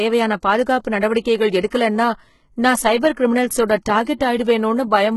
தேவையான பாதுகாப்பு நடவடிக்கைகள் எடுக்கலன்னா, நான் சைபர் கிரிமினல்ஸோட டார்கெட் ஆயிடுவேனோனு பயமா